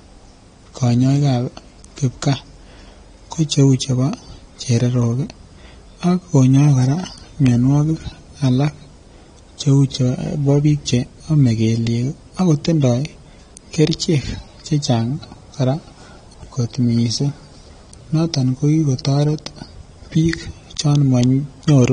kanyaik ab kipkaa Kou chebo chererok ak konyae mianwagik alak Kou bik cheyame kelyek akotinye kerchen chechang koraa kot missing Noto kokikotaret Bik chamanyoru